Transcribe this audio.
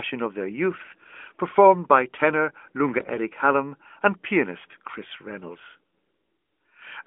passion of their youth, performed by tenor Lunga Eric Hallam and pianist Chris Reynolds.